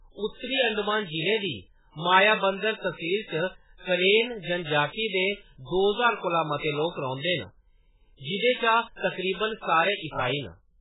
उत्तरी अंडमान जिले दी मायाबंदर तसील च करेन जनजाति दे दो ज्हार कोला मते लोक रौंह्‌‌‌दे न, जिंʼदे चा तकरीबन सारे ईसाई न।